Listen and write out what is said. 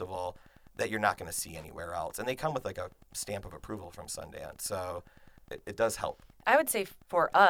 festival, that you're not going to see anywhere else. And they come with like a stamp of approval from Sundance. So it, it does help. I would say for